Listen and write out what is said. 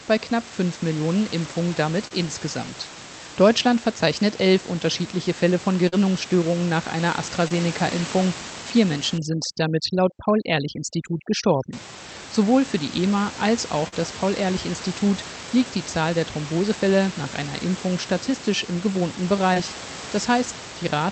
bei knapp 5 Millionen Impfungen damit insgesamt. Deutschland verzeichnet elf unterschiedliche Fälle von Gerinnungsstörungen nach einer AstraZeneca-Impfung. Vier Menschen sind damit laut Paul-Ehrlich-Institut gestorben. Sowohl für die EMA als auch das Paul-Ehrlich-Institut liegt die Zahl der Thrombosefälle nach einer Impfung statistisch im gewohnten Bereich. Das heißt, die Rate